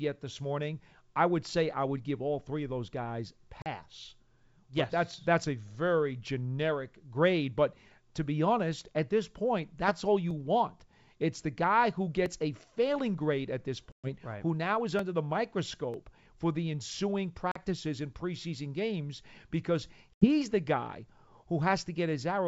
yet this morning, I would say I would give all three of those guys pass. Yes. But that's that's a very generic grade, but to be honest, at this point, that's all you want. It's the guy who gets a failing grade at this point, right. who now is under the microscope for the ensuing practices and preseason games because he's the guy who has to get his arrow